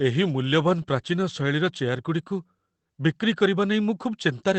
ଏହି ମୂଲ୍ୟବାନ ପ୍ରାଟୀନ ଶୈଳୀର ଚେୟାରଗୁଡ଼ିକୁ ବିକ୍ରି କରିବା ନେଇ ମୁଁ ଖୁବ୍ ଚିନ୍ତାରେ